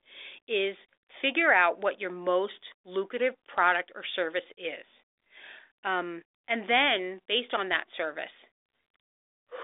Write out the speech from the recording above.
is figure out what your most lucrative product or service is. Um, and then, based on that service, who